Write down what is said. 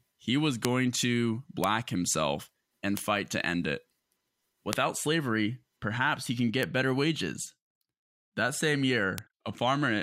he was going to black himself and fight to end it. Without slavery, perhaps he can get better wages. That same year, a farmer